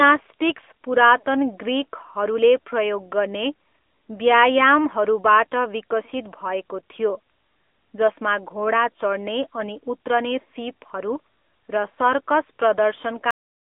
gymnastics पुरातन ग्रिकहरूले प्रयोग गर्ने व्यायामहरूबाट विकसित भएको थियो, जसमा घोडा चढ्ने अनि उत्रने सिपहरू र सर्कस प्रदर्शनका